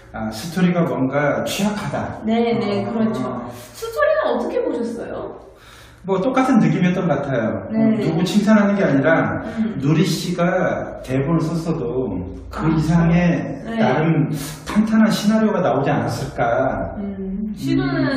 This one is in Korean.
아 스토리가 뭔가 취약하다. 네네 네, 어. 그렇죠. 스토리는 어떻게 보셨어요? 뭐 똑같은 느낌이었던 것 같아요. 네. 누구 칭찬하는 게 아니라 음. 누리 씨가 대본을 썼어도 그 아, 이상의 네. 나름 탄탄한 시나리오가 나오지 않았을까. 음. 시도는